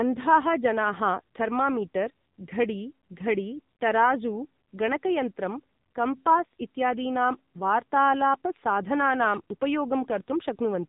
अन्धाः जनाः थर्मामीटर्, घड़ी, घड़ी, तराजू, गणकयंत्रं, कम्पास इत्यादीनां वार्तालापसाधनानाम् उपयोगं कर्तुं शक्नुवन्ति